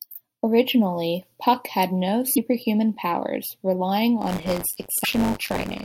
Originally, Puck had no superhuman powers, relying on his exceptional training.